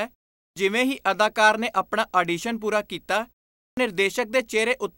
ਜਿਵੇਂ ਹੀ ਅਦਾਕਾਰ ਨੇ ਆਪਣਾ ਆਡੀਸ਼ਨ ਪੂਰਾ ਕੀਤਾ, ਨਿਰਦੇਸ਼ਕ ਦੇ ਚਿਹਰੇ ਉੱਤੇ